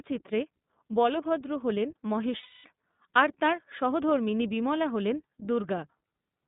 যজ্ঞচিত্রে, বলভদ্র হলেন মহেশ্বর, আর তাঁর সহধর্মিণী বিমলা হলেন, দুর্গা